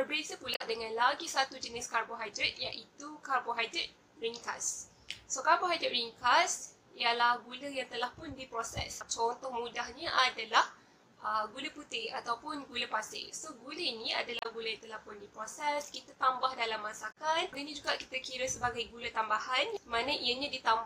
Berbeza pula dengan lagi satu jenis karbohidrat iaitu karbohidrat ringkas. So karbohidrat ringkas ialah gula yang telah pun diproses. Contoh mudahnya adalah uh, gula putih ataupun gula pasir. So gula ni adalah gula yang telah pun diproses, kita tambah dalam masakan. Gula ni juga kita kira sebagai gula tambahan, mana ianya ditambah